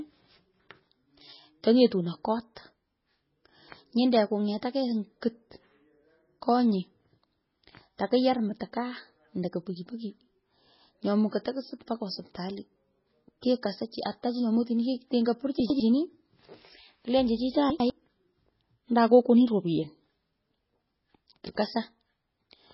tony’etuno kot nyinde, kung’eta kei ong'ut konyi taku yar mtokaa ando kokipikipiki nyo mokoi ta kusit mpaka siptali. Kikosa chi ata chi nyo mi otini tino kopurchi chichini, kuleniki “andan ko koniny ropyen kukasa,